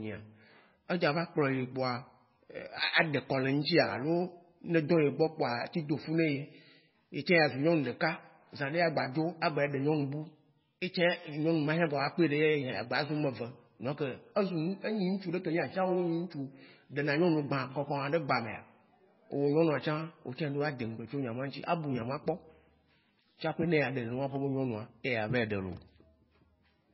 enyi a. Edza va kplɔe kpoa aɖeŋkɔ le eŋtsia alo ne ɖo egbɔ kpoa a tsi do fu ne etsã ya zu nyɔnu ɖeka, zã ɖea gba dzo a gba ya ɖe nyɔnu bu etsã, nyɔnu ma tsã dza va kpe ɖea mia gba zu ame ve. Donc, ezu nu, enyi ŋtsu ɖe ke nyi ashawo ŋtsu ɖe na nyɔnu gba kɔ kɔna ɖe gba mea, wo nyɔnua tsã o tsã eɖo la de ŋgbe tso nya wã ŋtsi, a bu nya ma kpɔ tsa ƒe be ne ya ɖe nene ma ƒe ŋtsu nɔnua eya vɛ ɖe lo.